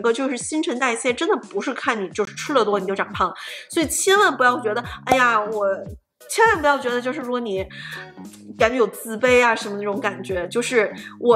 个就是新陈代谢真的不是看你就是吃的多你就长胖，所以千万不要觉得哎呀我千万不要觉得就是说你。感觉有自卑啊什么那种感觉，就是我